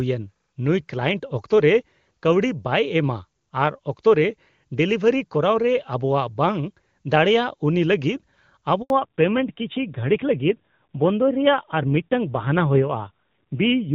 ᱦᱩᱭᱮᱱ, ᱱᱩᱭ ᱠᱞᱟᱭᱮᱱᱴ ᱚᱠᱛᱚ ᱨᱮ ᱠᱟᱹᱣᱰᱤ ᱵᱟᱭ ᱮᱢᱼᱟ ᱟᱨ ᱚᱠᱛᱚᱨᱮ ᱰᱮᱞᱤᱵᱷᱟᱨᱤ ᱠᱚᱨᱟᱣ ᱨᱮ ᱟᱵᱚᱣᱟᱜ ᱵᱟᱝ ᱫᱟᱲᱮᱭᱟᱜ ᱩᱱᱤ ᱞᱟᱹᱜᱤᱫ ᱟᱵᱚᱣᱟᱜ ᱯᱮᱢᱮᱱᱴ ᱠᱤᱪᱷᱤ ᱜᱷᱟᱹᱲᱤᱠ ᱞᱟᱹᱜᱤᱫ ᱵᱚᱱᱫᱚᱭ ᱨᱮᱭᱟᱜ ᱟᱨ ᱢᱤᱫᱴᱟᱝ ᱵᱟᱦᱟᱱᱟ ᱦᱳᱭᱳᱜᱼᱟ ᱾ (ᱵᱤ